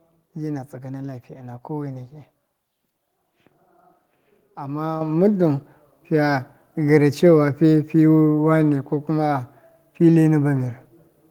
ji na tsɨga na lapiya ɨna koweneki, ama murdɨn fiya gɨra cewa fi. fi wane kokuma fi lena ba mir